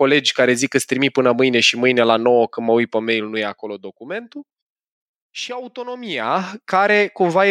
colegi care zic că îți trimit până mâine și mâine la 9 când mă uit pe mail nu e acolo documentul și autonomia, care cumva